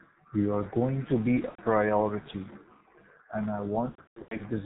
You're going to be a priority, and I want to break this